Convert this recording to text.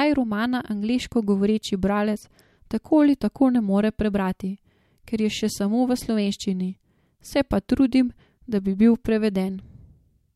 romana angleško govoreči bralec tako ali tako ne more prebrati, ker je še samo v slovenščini, se pa trudim, da bi bil preveden.